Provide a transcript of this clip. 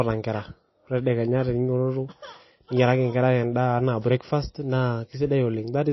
lotaa enkara ore teninyiototo tedekenya niyiaraki enkerai breakfast naa kisidai oleng